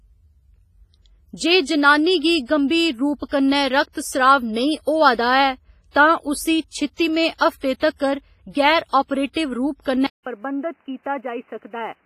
जे जनानी गी गंभीर रूप कन्नै रक्तस्राव नेईं होआ दा ऐ, तां उस्सी छित्तिमें हफ्ते तक्कर गैर आपरेटिव रूप कन्नै प्रबंधित कीता जाई सकदा ऐ।